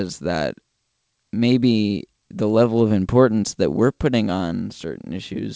that maybe the level of importance that we're putting on certain issues